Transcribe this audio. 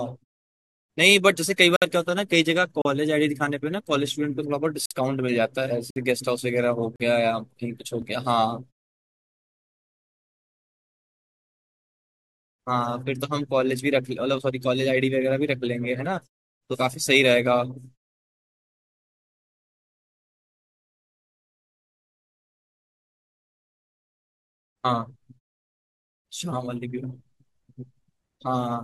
नहीं बट जैसे कई बार क्या होता है ना कई जगह कॉलेज आईडी दिखाने पे ना कॉलेज स्टूडेंट को थोड़ा बहुत डिस्काउंट मिल जाता है ऐसे गेस्ट हाउस वगैरह हो गया या कहीं कुछ हो गया हाँ हाँ फिर तो हम कॉलेज भी रख मतलब सॉरी कॉलेज आईडी वगैरह भी रख लेंगे है ना तो काफी सही रहेगा हाँ शाम वाली भी हाँ